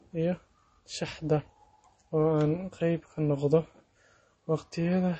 iyo shaxda oo aan qayb ka noqdo. Waqtiyada